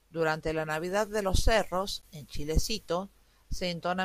Durante la Navidad de los Cerros, en Chilecito, se entonan